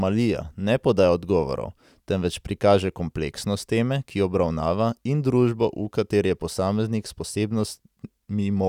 Anomalija ne podaja odgovorov, temveč prikaže kompleksnost teme, ki jo obravnava, in družbo, v kateri je posameznik s posebnostmi